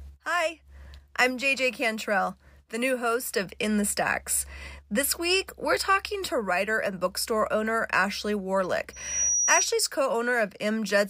Hi, I'm JJ Cantrell, the new host of In the Stacks. This week, we're talking to writer and bookstore owner Ashley Warlick. Ashley's co owner of M. Judson